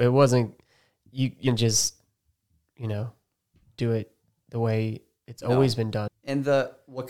it wasn't you you couldn't just you know do it the way it's no. always been done. And the what